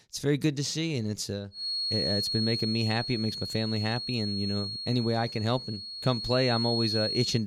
very good to see, and it's a it's been making me happy. It makes my family happy, and you know, any way I can help and come play, I'm always uh, itching